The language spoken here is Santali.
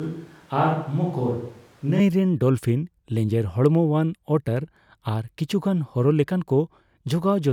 ᱟᱨ ᱢᱚᱠᱚᱨ, ᱱᱟᱹᱭ ᱨᱮᱱ ᱰᱚᱞᱯᱷᱤᱱ, ᱞᱮᱸᱡᱮᱨ ᱦᱚᱲᱢᱚᱣᱟᱱ ᱳᱴᱟᱨ ᱟᱨ ᱠᱤᱪᱷᱩᱜᱟᱱ ᱦᱚᱨᱚ ᱞᱮᱠᱟᱱ ᱠᱚ ᱡᱚᱜᱟᱣ